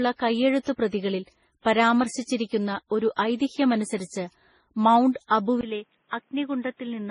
കയ്യെഴുത്തുപ്രതികളിൽ പരാമർശിച്ചിരിക്കുന്ന ഒരു ഐതിഹ്യമനുസരിച്ച് മൗണ്ട് അബുവിലെ അഗ്നികുണ്ഡത്തിൽ